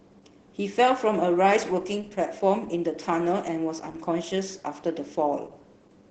he fell from a raise working platform in the tunnel and was unconscious after the fall